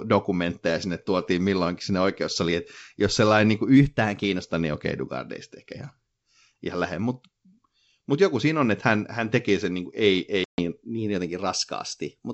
dokumentteja sinne tuotiin milloinkin sinne oikeussaliin. että jos sellainen niin kuin, yhtään kiinnosta, niin okei, Dugard ei ehkä ihan, ihan lähde. Mutta mut joku siinä on, että hän, hän tekee sen niin kuin, ei, ei niin, niin jotenkin raskaasti. Mutta